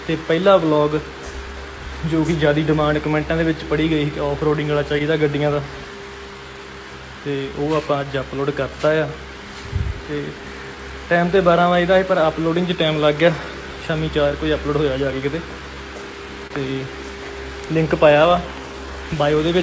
ਤੇ ਪਹਿਲਾ ਵਲੌਗ ਜੋ ਕਿ ਜਿਆਦੀ ਡਿਮਾਂਡ ਕਮੈਂਟਾਂ ਦੇ ਵਿੱਚ ਪੜੀ ਗਈ ਕਿ ਆਫ ਰੋਡਿੰਗ ਵਾਲਾ ਚਾਹੀਦਾ ਗੱਡੀਆਂ ਦਾ ਤੇ ਉਹ ਆਪਾਂ ਅੱਜ ਅਪਲੋਡ ਕਰਤਾ ਆ ਤੇ ਟਾਈਮ ਤੇ 12 ਵਜੇ ਦਾ ਸੀ ਪਰ ਅਪਲੋਡਿੰਗ 'ਚ ਟਾਈਮ ਲੱਗ ਗਿਆ ਸ਼ਾਮੀ 4 ਕੋਈ ਅਪਲੋਡ ਹੋਇਆ ਜਾ ਕੇ ਕਿਤੇ ਤੇ ਲਿੰਕ ਪਾਇਆ ਵਾ ਬਾਇਓ ਦੇ ਵਿੱਚ